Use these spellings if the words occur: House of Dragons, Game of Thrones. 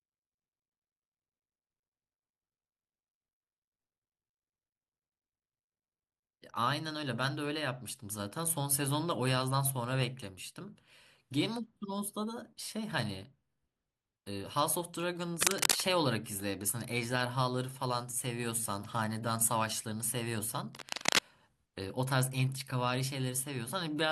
Aynen öyle. Ben de öyle yapmıştım zaten. Son sezonda o yazdan sonra beklemiştim. Game of Thrones'ta da şey hani e, House of Dragons'ı şey olarak izleyebilirsin. Hani ejderhaları falan seviyorsan, hanedan savaşlarını seviyorsan E, o tarz entrikavari şeyleri seviyorsan hani biraz